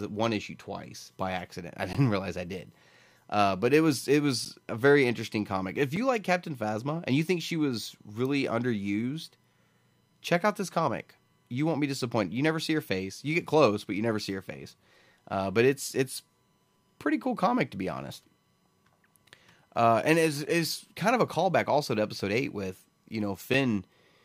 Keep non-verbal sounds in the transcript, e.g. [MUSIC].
one issue twice by accident. [LAUGHS] I didn't realize I did. Uh, but it was it was a very interesting comic. If you like Captain Phasma and you think she was really underused, check out this comic. You won't be disappointed. You never see her face. You get close, but you never see her face. Uh, but it's it's pretty cool comic to be honest. Uh, and is is kind of a callback also to episode eight with you know Finn